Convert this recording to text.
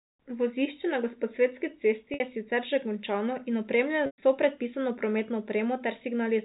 Vozišče na Gosposvetski cesti je sicer že končano in opremljeno z vso predpisano prometno opremo ter